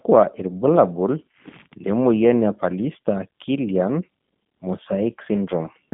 kakua irbulabol le moyian e Pallister Killian mosaic syndrome?